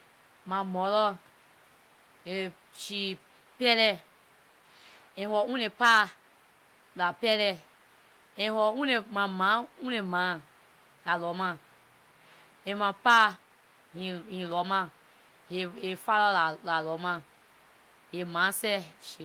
My mother, she kpelle, and her ownlor pa, dah kpelle, and her ownlor- my ma ownlor ma, dah lorma; and my pa, he- he lorma, hi- his father dah lorma, his ma seh, she